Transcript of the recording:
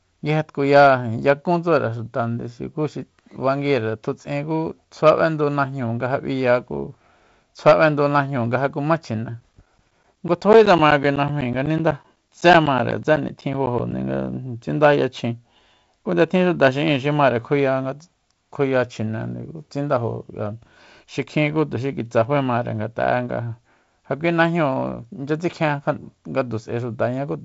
nguije tkuya yakún tsure xutande xukuxi banguire tju'tsin ku tsjua b'endu najnu nga ja b'iya ku tsjua bendu najñ'uu nga ja kuma chjine ngutjújítsema kui najmi nga ninda tsé mare tse nitjin fajo nde nga tsinda yachjin ku nde tjin xuta xi'in xi mare kjuya nga kjuya- kjuya chjine ku tsindajo k'ia xikjin ku tuxi kitsa faemare ngat'´a'e nga ja kui najñu inchya tsikjien ngatus'ae xutaña ku